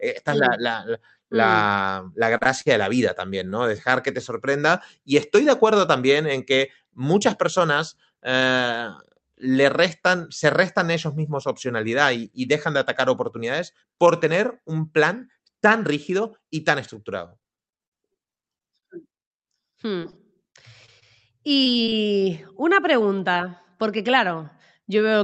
eh, esta es mm. la, gracia de la vida también, ¿no? Dejar que te sorprenda. Y estoy de acuerdo también en que muchas personas eh, le restan, se restan ellos mismos opcionalidad y, dejan de atacar oportunidades por tener un plan tan rígido y tan estructurado. Hmm. Y una pregunta, porque claro, yo veo